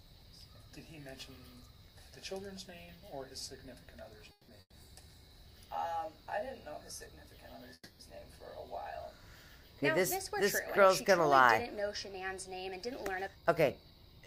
Did he mention the children's name or his significant other's name? Um, I didn't know his significant other's name for a while. Okay, now, this, this, were this true, girl's she gonna lie. Didn't know Shanann's name and didn't learn. A- okay,